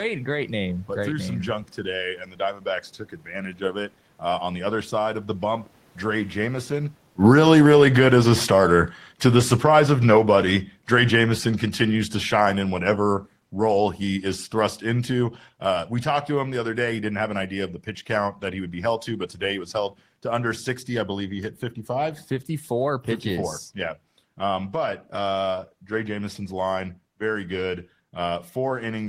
Great, great name. But great threw name. some junk today, and the Diamondbacks took advantage of it. Uh, on the other side of the bump, Drey Jameson really, really good as a starter. To the surprise of nobody, Drey Jameson continues to shine in whatever role he is thrust into. Uh, we talked to him the other day. He didn't have an idea of the pitch count that he would be held to, but today he was held to under 60. I believe he hit 55. 54 pitches. 54, yeah. Um, but uh, Drey Jameson's line very good. Uh, four innings